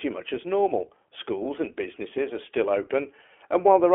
much as normal. Schools and businesses are still open, and while there